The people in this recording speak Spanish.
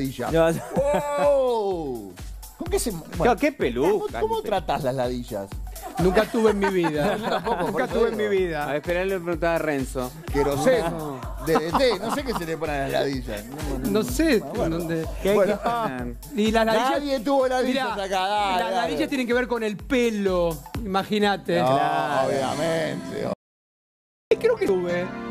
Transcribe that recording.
ladilla. ¡Oh! ¿Con qué se.? qué ¿Cómo, tratas tratás las ladillas? Nunca tuve en mi vida. Nunca tuve en mi vida. A esperarle le preguntaba a Renzo. Quiero no. DDT, no sé qué se le pone a las ladillas. No, sé sé. Dónde... ¿Qué, ah, y las ladillas... Nadie tuvo ladillas acá. las ladillas tienen que ver con el pelo, imagínate. Obviamente, Ay, creo que tuve.